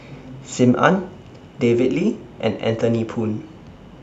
SIM Ann David Lee and Anthony Poon